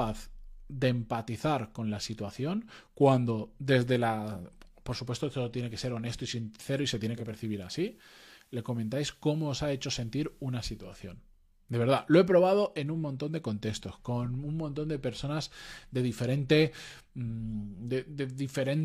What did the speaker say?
capaz de empatizar con la situación cuando desde la... Por supuesto, esto tiene que ser honesto y sincero y se tiene que percibir así. Le comentáis cómo os ha hecho sentir una situación. De verdad, lo he probado en un montón de contextos, con un montón de personas de diferente, mm, de, diferente